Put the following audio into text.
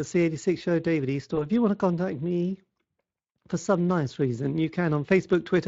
C86 Show, David Eastaugh. If you want to contact me for some nice reason, you can on Facebook, Twitter,